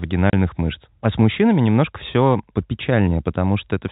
вагинальных мышц. А с мужчинами немножко все попечальнее, потому что это все